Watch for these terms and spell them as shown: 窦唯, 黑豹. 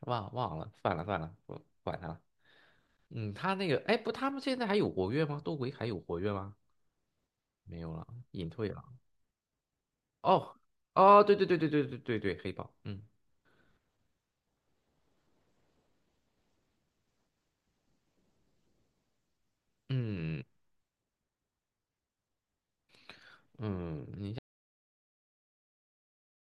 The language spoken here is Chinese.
忘忘了，算了算了，不管他了。嗯，他那个，哎，不，他们现在还有活跃吗？窦唯还有活跃吗？没有了，隐退了。哦哦，对对对对对对对对，黑豹，嗯。嗯嗯，你一下是